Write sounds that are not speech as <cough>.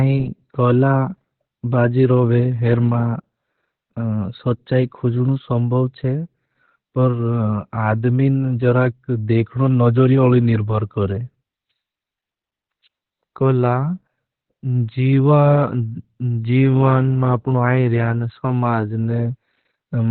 कॉला बाजी रोभे, हर मा <hesitation> सच्चाई खुजूनु सम्भाव छे। पर आदमीन जराग देखनों नज़री अलि निर्भर करें। कॉला जीवान मा अपनो आयरिया ने समाज ने